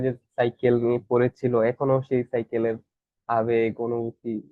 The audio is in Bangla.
যে সাইকেল নিয়ে পড়েছিল এখনো সেই সাইকেলের আবেগ অনুভূতি